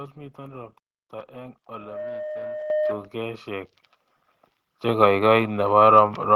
Tos miten ropta eng olemiten tukeshek chegoigoi nebo